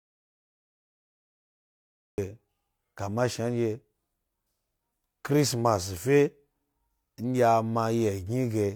ga, kama sandjee crisimasife nɗye mayi egni ge